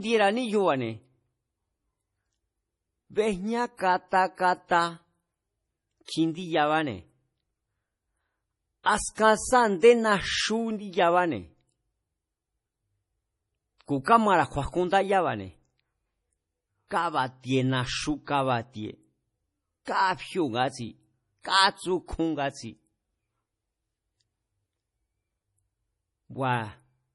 kúendira̱a níyuba̱ne̱, bejña kata kata kjindí yabáne̱. askan sá a̱nde naxú kjindí yabane̱ ku̱ kamara̱ kju̱a̱ jkun dáyába̱ne̱, kábatie naxú kabatie, kafíu̱ ngátsi kátsúkjún ngátsi, ngua̱